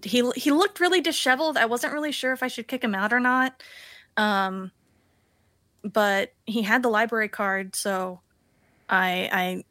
he he looked really disheveled. I wasn't really sure if I should kick him out or not. Um, but he had the library card, so I I